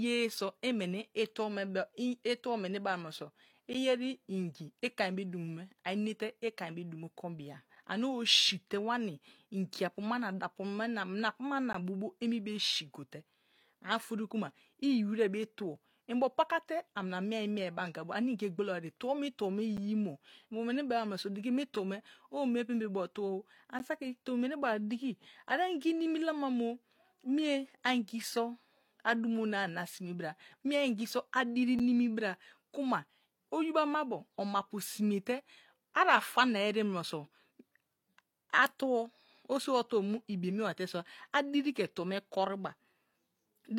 yeye so̱ i tuo weni ibeba meno so̱ yeri ingi i konar be chimo me a inete i kon berdrunis me konbia kri ame da apu owu si te wani ingia pu me na min a me na apu ma na emi be sigote anifori muma nyi wire be tuo imbo paka te amina mieai mie be anga be ane ike gbola wariye tuo mi tuo me inyi mo mbo weni be wa munoso̱ digi me tuo me owu mie pem be bo tuo ani saki to mi weni be wa digi ara ingi nimi lamamo nie a ingi so adumo na ina sine bra mie angi so din nimi bon kuona oyibo amabo omapu sumire te asr fana eti munoso (unintelligitble) osibo tuo me abi mie wa te so a dini the taro me kom ba, diri